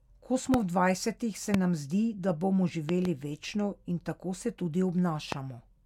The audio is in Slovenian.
Ko smo v dvajsetih, se nam zdi, da bomo živeli večno in tako se tudi obnašamo.